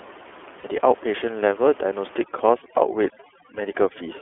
at the outpatient level diagnostic costs outweighed medical fees